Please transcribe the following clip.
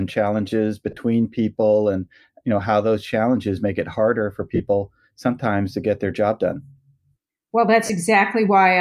and challenges between people and you know how those challenges make it harder for people sometimes to get their job done. Well, that's exactly why